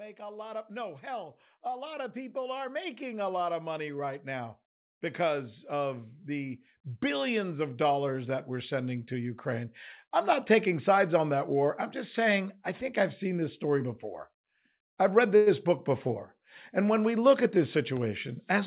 make a lot of, no, hell, a lot of people are making a lot of money right now because of the billions of dollars that we're sending to Ukraine. I'm not taking sides on that war. I'm just saying, I think I've seen this story before. I've read this book before. And when we look at this situation as